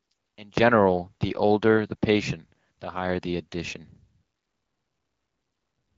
In general the older the patient, the higher the addition.